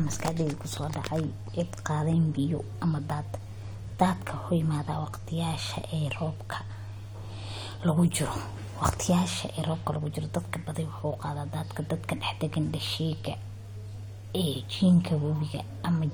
Maskaxdheydha kuso dhacay id qaadayn biyo ama da'dda. Da'dka hooy maada waqtiyayaasha ee roobka lagu jiro. Waqtiyayaasha ee roobka lagu jiro dadka badi wuxuu qadha da'dka dadkan dhexe deggan dhashiiyayaasha iyo jiinku wobiga ama